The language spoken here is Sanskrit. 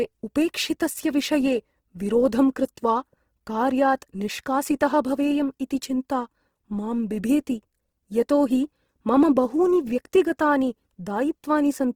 उपेक्षितस्य विषये विरोधं कृत्वा कार्यात् निष्कासितः भवेयम् इति चिन्ता मां बिभेति, यतो हि मम बहूनि व्यक्तिगतानि दायित्वानि सन्ति।